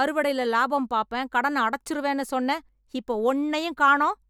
அறுவடைல லாபம் பாப்பேன், கடன அடைச்சுறுவேன்னு சொன்ன, இப்ப ஒண்ணையும் காணோம்?